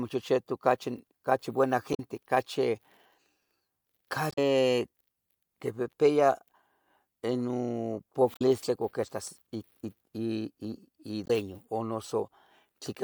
chechetu ocachi buena giente, cachi, cachi quipihpia ino poquilistli cuac quitas i, i, idueño, o noso tlen